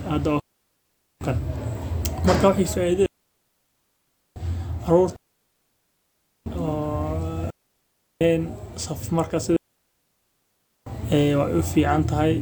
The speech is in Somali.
fican tahay